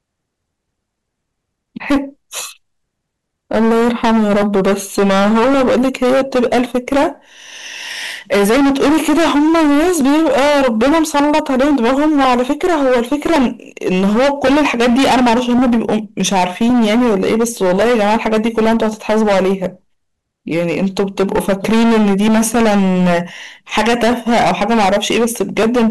الله يرحمه يا رب بس ما هو بقولك هي بتبقى الفكرة آه، زي ما تقولي كده هما ناس بيبقى ربنا مسلط عليهم دماغهم وعلى فكرة هو الفكرة ان إن هو كل الحاجات دي انا معرفش هما بيبقوا مش عارفين يعني ولا ايه بس والله يا جماعة الحاجات دي كلها انتوا هتتحاسبوا عليها يعني انتوا بتبقوا فاكرين ان دي مثلا حاجة تافهة او حاجة معرفش ايه بس بجد انتوا